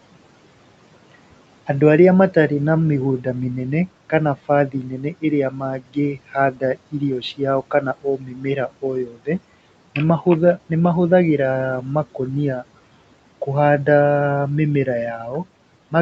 Andũ arĩa matarĩ na mĩgũnda mĩnene kana baathi nene ĩrĩa mangĩhanda irio ciao kana mĩmera o yothe, nĩmahũthagĩra makũnia kũhanda mĩmera yao.